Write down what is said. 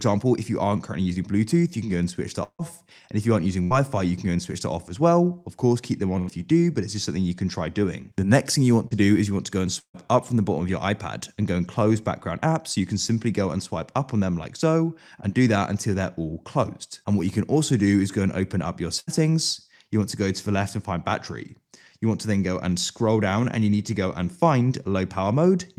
example, if you aren't currently using Bluetooth, you can go and switch that off. And if you aren't using Wi-Fi, you can go and switch that off as well. Of course, keep them on if you do, but it's just something you can try doing. The next thing you want to do is you want to go and swipe up from the bottom of your iPad and go and close background apps. So you can simply go and swipe up on them like so and do that until they're all closed. And what you can also do is go and open up your settings you want to go to the left and find battery. You want to then go and scroll down and you need to go and find low power mode.